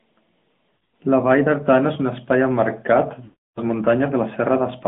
La Vall d'Artana és un espai emmarcat les muntanyes de la Serra d'Espadà.